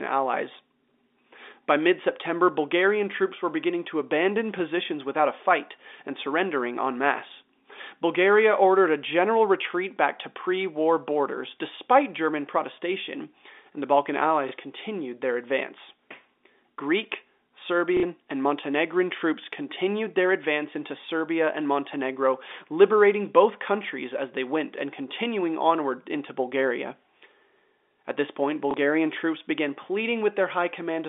allies. By mid September, Bulgarian troops were beginning to abandon positions without a fight and surrendering en masse. Bulgaria ordered a general retreat back to pre war borders, despite German protestation, and the Balkan allies continued their advance. Greek, Serbian, and Montenegrin troops continued their advance into Serbia and Montenegro, liberating both countries as they went and continuing onward into Bulgaria. At this point, Bulgarian troops began pleading with their high command to